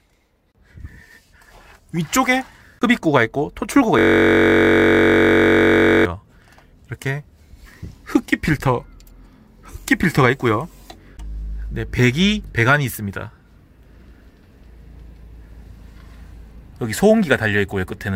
위쪽에 흡입구가 있고 토출구가 이렇게 흡기 필터 흡기 필터가 있고요. 네, 배기 배관이 있습니다. 여기 소음기가 달려 있고요. 끝에는